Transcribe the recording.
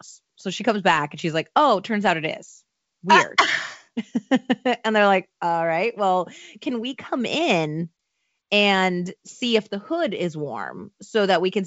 us? So she comes back and she's like, oh, turns out it is. Uh, Weird. Uh, and they're like, all right, well, can we come in and see if the hood is warm so that we can